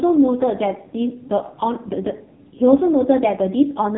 noted that the he also noted that the dishonest